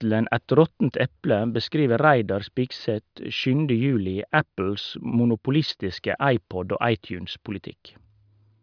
tittelen "Et råttent eple" beskriver Reidar Spigseth 7. juli Apples monopolistiske iPod- og iTunes-politikk.